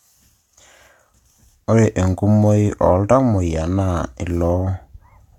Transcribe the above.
Ore enkumooi oltamuoyia naa iloo